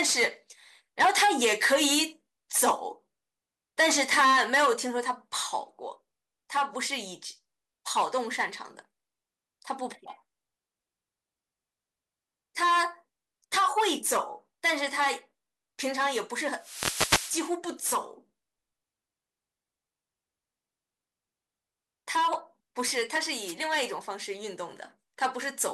是然后它也可以走。但是他没有听说他跑过，他不是以跑动擅长的，他不跑，他他会走，但是他平常也不是很，几乎不走，他不是，他是以另外一种方式运动的，他不是走